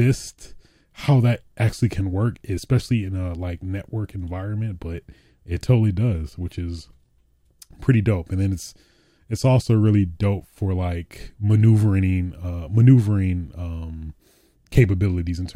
exists how that actually can work especially in a like network environment but it totally does which is pretty dope and then it's it's also really dope for like maneuvering uh maneuvering um capabilities in